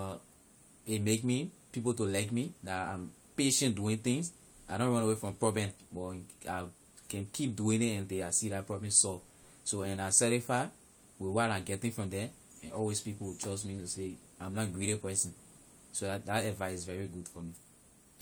it make me people to like me that I'm patient doing things I don't run away from problem but I can keep doing it until I see that problem solve so and I satisfy with what I getting from there and always people will trust me to say I'm na greedy person so that advice is very good for me.